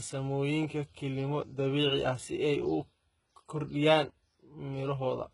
farsamooyinka kilimo dabiici ah si ay u kordhiyaan mirohooda.